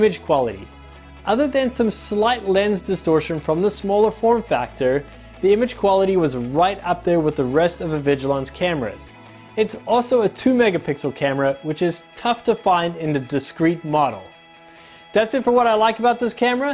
image quality. Other than some slight lens distortion from the smaller form factor, the image quality was right up there with the rest of Avigilon's cameras. It's also a 2 megapixel camera, which is tough to find in the discreet model. That's it for what I like about this camera,